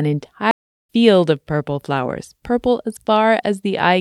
entire field of purple flowers, purple as far as the eye